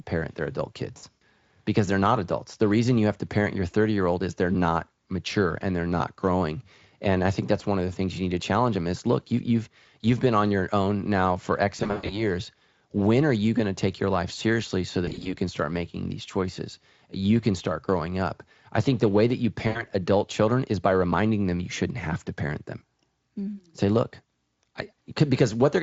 parent their adult kids because they're not adults. The reason you have to parent your 30 year old is they're not mature and they're not growing. And I think that's one of the things you need to challenge them is look, you, you've, you've been on your own now for X amount of years. When are you going to take your life seriously so that you can start making these choices? You can start growing up. I think the way that you parent adult children is by reminding them you shouldn't have to parent them Mm. Say, look, I, because what they're